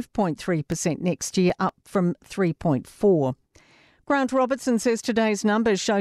5.3% next year, up from 3.4. Grant Robertson says today's numbers show